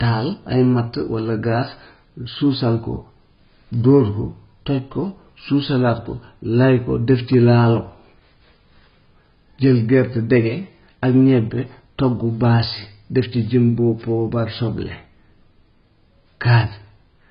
taal ay matt walla gaz suusal ko, dóor ko, toj ko, suusalaat ko, lay ko def ci laalo jël gerte dege ak ñebe togg baase, def ci jumbo, poobar, soble, kaani,